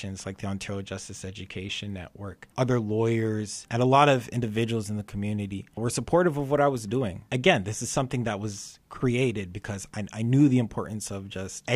like the Ontario Justice Education Network, other lawyers, and a lot of individuals in the community were supportive of what I was doing. Again, this is something that was created because I, I knew the importance of just